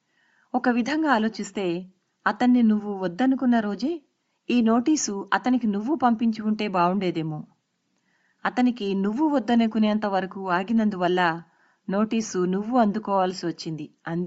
ఒక విధంగా ఆలోచిస్తే అతన్ని నువ్వు వద్దనుకున్న రోజే ఈ నోటీసు అతనికి నువ్వు పంపించి ఉంటే బాగుండేదేమో అతనికి నువ్వు వద్దనుకునేంత వరకు ఆగినందువల్ల నోటీసు నువ్వు అందుకోవాల్సి వచ్చింది అంది